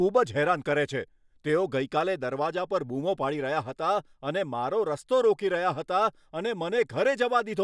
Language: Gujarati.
ખૂબ જ હેરાન કરે છે. તેઓ ગઈકાલે દરવાજા પર બૂમો પાડી રહ્યા હતા અને મારો રસ્તો રોકી રહ્યા હતા, અને મને ઘરે જવા દીધો